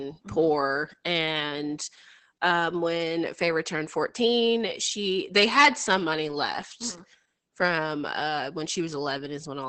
mm-hmm. poor and um, when faye returned 14 she they had some money left mm-hmm. From uh, when she was 11 is when all